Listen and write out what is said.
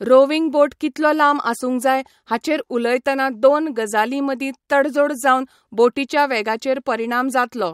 Roving boat कितलो लांब आसूंक जाय हाचेर उलयतना दोन गजालीं मदीं तडजोड जावन बोटीच्या वेगाचेर परिणाम जातलो.